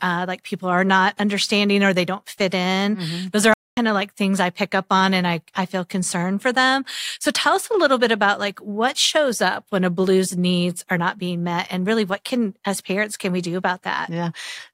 uh, like people are not understanding or they don't fit in. Mm-hmm. Those are kind of like things I pick up on and I, I feel concerned for them. So tell us a little bit about like what shows up when a blues needs are not being met and really what can, as parents, can we do about that? Yeah.